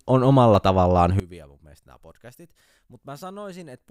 on omalla tavallaan hyviä mun mielestä nämä podcastit, mutta mä sanoisin, että